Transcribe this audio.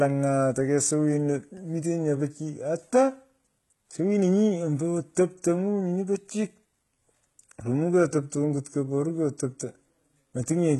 lo ny’aa tokesuwim lo mitenyi nyo pichiy. ata. suwinunyi ombo otaptany’u nyini po chik. Rumu ko otopto ongut. pakureni otopto. Metin